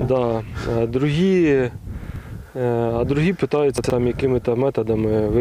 Да. Е, другі Е, а другі питаються там якими-то методами